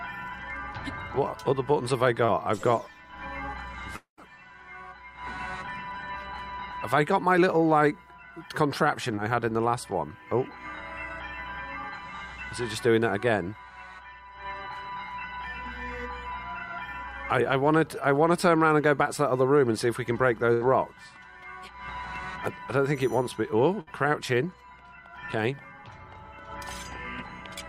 What other buttons have I got? I've got Have I got my little, like, contraption I had in the last one? Oh. Is it just doing that again? I, I want to I want to turn around and go back to that other room and see if we can break those rocks. I, I don't think it wants me. Oh, crouch in. Okay.